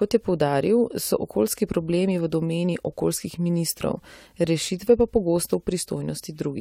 Kot je poudaril, so okoljski problemi v domeni okoljskih ministrov, rešitve pa pogosto v pristojnosti drugih.